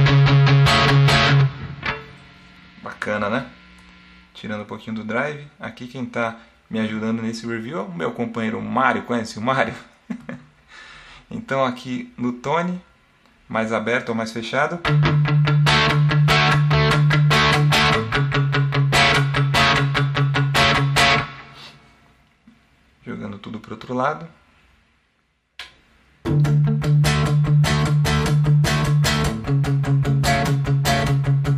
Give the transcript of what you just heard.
Bacana, né? Tirando um pouquinho do drive. Aqui quem está me ajudando nesse review é o meu companheiro Mário. Conhece o Mário? então aqui no tone, mais aberto ou mais fechado. tudo para outro lado.